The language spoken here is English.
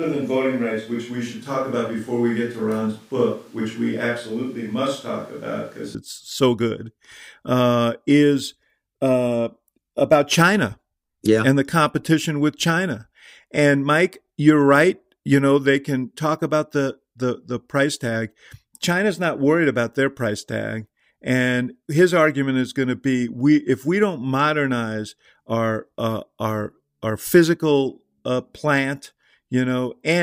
than voting rights, which we should talk about before we get to Ron's book, which we absolutely must talk about because it's so good, uh, is uh, about China yeah. and the competition with China. And Mike, you're right. You know, they can talk about the, the, the price tag. China's not worried about their price tag. And his argument is going to be we if we don't modernize our uh, our our physical uh, plant, you know,